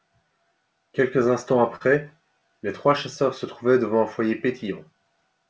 Quelques instants après, les trois chasseurs se trouvaient devant un foyer pétillant.